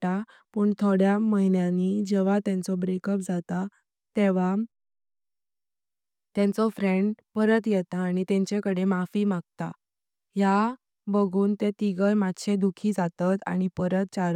पुं थोड़्या माहिन्याणी जेवा तेंचो जातां तेंवा तेंचो तो परात येता आनी तेंचेकादे माफी मागता या बघूण ते तिगाई माट्षे दुखी जातात आनी परात चाराई